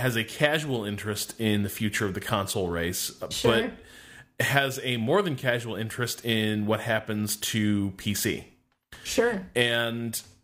has a casual interest in the future of the console race, uh, sure. but has a more than casual interest in what happens to PC. Sure. And